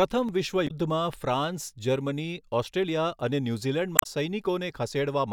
પ્રથમ વિશ્વયુદ્ધમાં France, Germany, Australia અને ન્યૂઝીલેન્ડમાં સૈનિકોને ખસેડવા